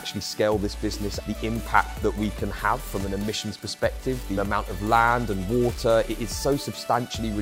actually scale this business, the impact that we can have from an emissions perspective, the amount of land and water, it is so substantially